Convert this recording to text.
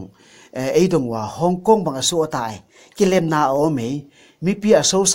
eh, ei dong wa hong kong bang asu otai kilem na o me mi pi aso